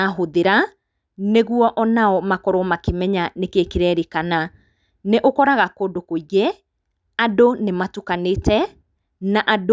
arahũthĩra, nĩguo onao makorwo makĩmenya nĩkĩ kĩrerĩkana, nĩ ũkoraga kũndũ kũingĩ, andũ nĩ matukanĩte, na andũ